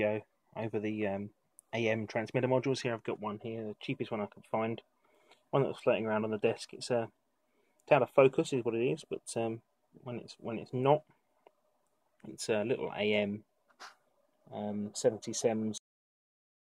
audio over the um, AM transmitter modules. Here I've got one here, the cheapest one I could find. One that was floating around on the desk. It's a it's out of focus is what it is, but um, when it's when it's not, it's a little AM um, 70 SEMS